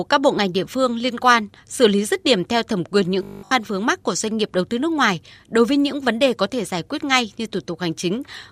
các bộ ngành địa phương liên quan xử lý dứt điểm theo thẩm quyền những khó khăn vướng mắc của doanh nghiệp đầu tư nước ngoài đối với những vấn đề có thể giải quyết ngay như thủ tục hành chính,